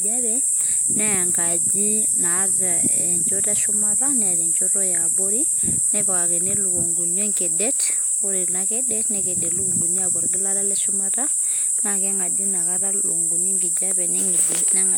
inkukuni naa engaji naata shumata , nepikakini ilukunkuni orkedet ore ilokedet nekedie ilukunguni apuo olgilata lenye leshumata naakeku keng'adie engijape.